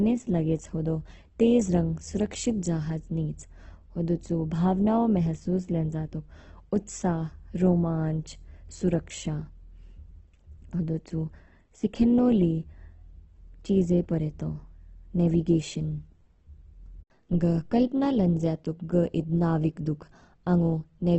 हने लागेच, होदो तेज रंग सुरक्षित जहाज नीच। हुदो चु भावनाव महसूस लन्जा तो, उत्साह रोमांच, सुरक्षा। हुदो चु सिखनो ली चीज़े परेतो, नेविगेशिन। ग कल्पना लन्जा तोक, ग इदनाविक दु, आंगु